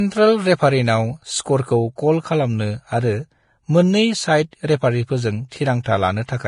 central रेफारिनाव स्क्ररखौ कल खालामनो आरो मोननै साइड रेफारिफोरजों थिरांथा लानो